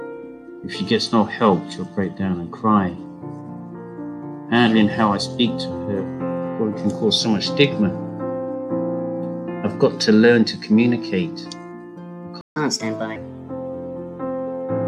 If she gets no help, she'll break down and cry. Handling how I speak to her, can cause so much stigma. I've got to learn to communicate. I can't stand by.